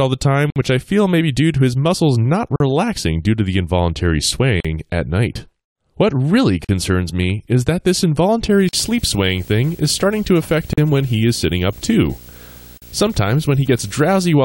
all the time, which I feel may be due to his muscles not relaxing due to the involuntary swaying at night. What really concerns me is that this involuntary sleep swaying thing is starting to affect him when he is sitting up too. Sometimes, when he gets drowsy while